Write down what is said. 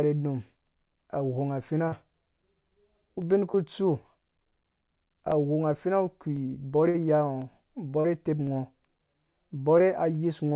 unum a ghii fina ubin ku tsu a ghii iki bɔre